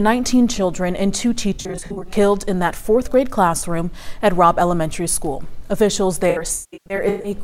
19 children and two teachers who were killed in that fourth grade classroom at Robb Elementary School. Officials there say there is a